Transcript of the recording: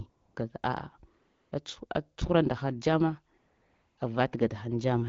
neh kaza a'a ats-atsuhura nda həŋ jamma ava təga ndahəŋ dzamma